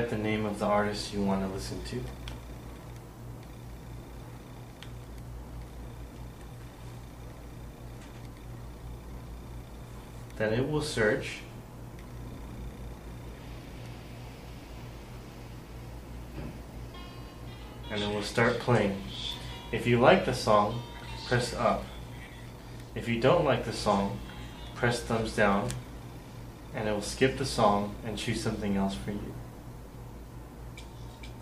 the name of the artist you want to listen to. then it will search and it will start playing. If you like the song, press up. If you don't like the song, press thumbs down and it will skip the song and choose something else for you.